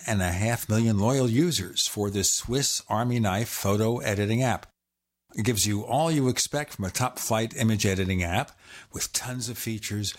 and a half million loyal users for this Swiss Army Knife photo editing app. It gives you all you expect from a top flight image editing app with tons of features,